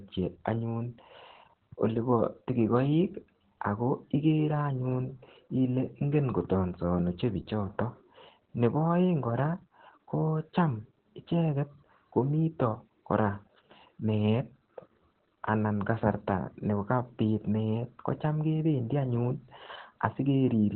tikokoi akoigere anyun ile ingen kodanson anyun Pichoto nebo oeng kora kocham icheget komito kora meet anan kasarta nikabit meet kocham kebendi anyun asigeriryo